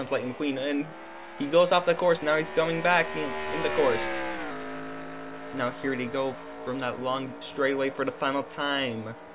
comes Light McQueen and he goes off the course. Now he's coming back in, in the course. Now here they go from that long straightaway for the final time.